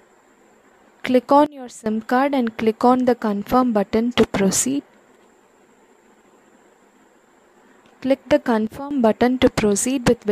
click on your SIM card and click on the confirm button to proceed. Click the confirm button to proceed with